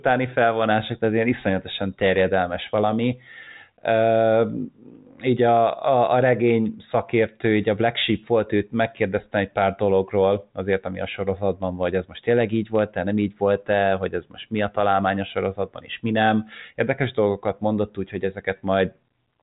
utáni felvonások, tehát ilyen iszonyatosan terjedelmes valami. Így a, a, a regény szakértő, így a Black Sheep volt, őt megkérdeztem egy pár dologról, azért, ami a sorozatban vagy, ez most tényleg így volt-e, nem így volt-e, hogy ez most mi a találmány a sorozatban, és mi nem. Érdekes dolgokat mondott úgy, hogy ezeket majd